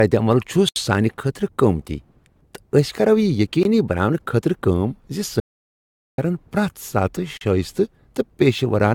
ردعمل چھ سانِہ خٲطرٕ قۭمتی، تہٕ أسۍ کرو یہ یقینی بناونہٕ خٲطرٕ کٲم ز سٲنۍ کرٮ۪ن پرٛؠتھ ساتہٕ شائستہ تہٕ پیشورانہٕ